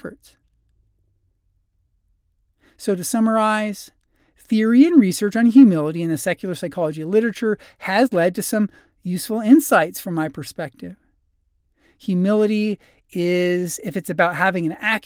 efforts. So, to summarize, theory and research on humility in the secular psychology literature has led to some useful insights from my perspective. Humility is if it's about having an